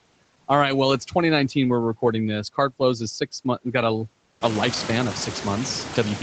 All right. Well, it's 2019. We're recording this. Cart Flows is six months, got a, a lifespan of six months. WP